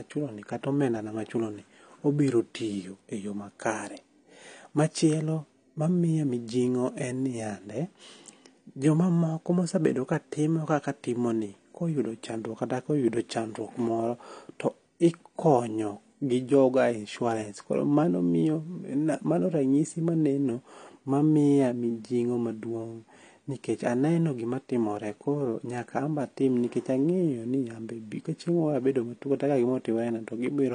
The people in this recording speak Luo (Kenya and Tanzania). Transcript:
machuloni kata omendana machuloni obiro tiyo e yo makare. Machielo mamiya mijing'o en niyande, jomamoko mosabedo katimo kaka atimoni, koyudo chandruok kata koyudo chandruok moro to ikonyo gi joga insurance koro mano ranyisi maneno, mamiya mijing'o maduong' nikech aneno gimatimore. Koro nyaka an be atim nikech ang'eyo ni ya anbe ,be ka chieng' moro abedo matuwo kata ka gimoro otimorena, to gibiro